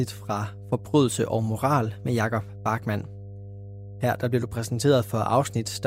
fra Forbrydelse og moral med Jakob Barkmann. Her der bliver du præsenteret for afsnit,